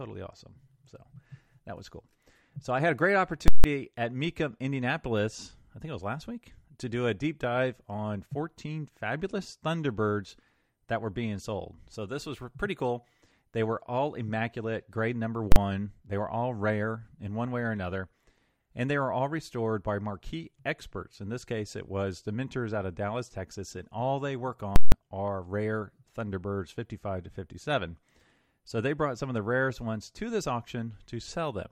totally awesome. So that was cool. So I had a great opportunity at Mecum, Indianapolis. I think it was last week to do a deep dive on 14 fabulous Thunderbirds that were being sold. So this was pretty cool. They were all immaculate, grade number one. They were all rare in one way or another. And they were all restored by marquee experts. In this case, it was the mentors out of Dallas, Texas, and all they work on are rare Thunderbirds 55 to 57. So they brought some of the rarest ones to this auction to sell them.